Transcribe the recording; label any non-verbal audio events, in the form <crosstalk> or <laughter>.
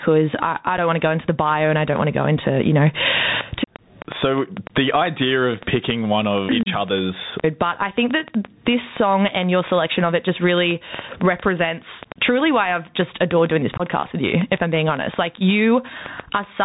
because I, I don't want to go into the bio and I don't want to go into, you know. To- so, the idea of picking one of each <clears throat> other's. But I think that this song and your selection of it just really represents truly why I've just adored doing this podcast with you, if I'm being honest. Like, you are such